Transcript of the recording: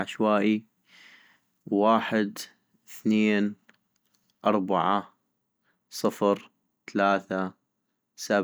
عشوائي ، واحد ثنين اربعة صفر ثلاثة